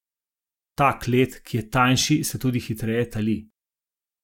Tak led, ki je tanjši, se tudi hitreje tali.